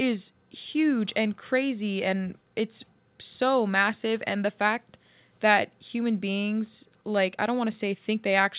is huge and crazy, and it's so massive. And the fact that human beings like I don't want to say think they actually